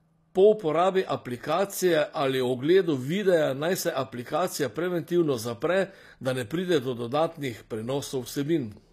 Po uporabi aplikacije ali ogledu videa naj se aplikacija preventivno zapre, da ne pride do dodatnih prenosov vsebin.